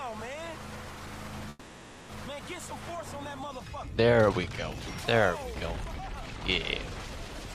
There we go. There we go. Yeah.